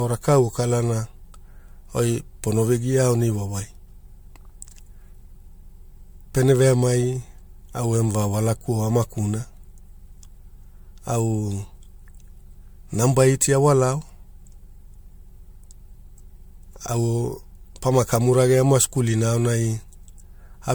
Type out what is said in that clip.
rakau okalana, oi pono vegiao neiwai pene veamai au enai emavawalakuo amakuna au namba eeit awalao, au pama kamu rage ana skulina aonai ave